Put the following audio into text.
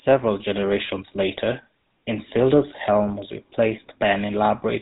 Several generations later, Isildur's helm was replaced by an elaborate